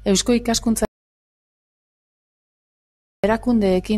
Eusko Ikaskuntzaren erakundeekin